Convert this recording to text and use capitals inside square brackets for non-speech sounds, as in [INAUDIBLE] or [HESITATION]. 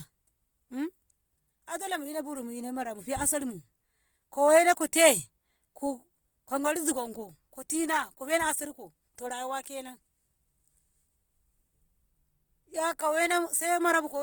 [HESITATION] ai dole mu'ina burum mu'ina marabu biya asarmu koweno kute ku- kogori zigonko ko tina ko fena asirko to rayuwa kenan 'ya kowena sai marabu